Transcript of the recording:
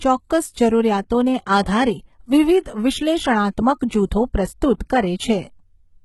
ચોક્કસ જરૂરિયાતોને આધારે વિવિધ વિશ્લેષણાત્મક જૂથો પ્રસ્તુત કરે છે.